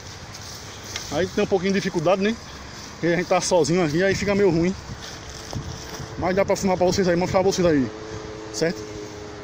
Aí tem um pouquinho de dificuldade, né? Porque a gente tá sozinho aqui, aí fica meio ruim. Mas dá pra filmar pra vocês aí, mostrar pra vocês aí. Certo?